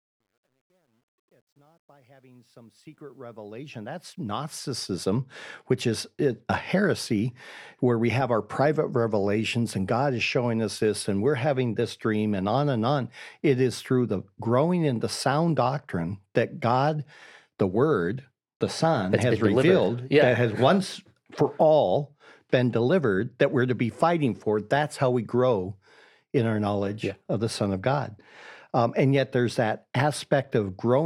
here. And again, it's not by having some secret revelation. That's Gnosticism, which is a heresy where we have our private revelations and God is showing us this and we're having this dream and on and on. It is through the growing in the sound doctrine that God, the Word, the Son, it's has revealed yeah. that has once for all been delivered that we're to be fighting for. That's how we grow in our knowledge yeah. of the Son of God. Um, and yet there's that aspect of growing